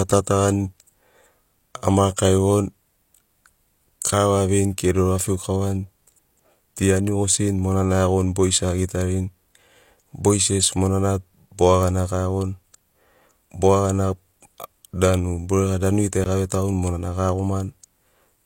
atatagani ama rakarigoni karava aveini kedoro afiu kauani ti aniu gosini monana aiagoi bois agitarini bois gesi monana tu boga gana gaiagoni boga gana burega danuri tari gavetauni monana gaiagomani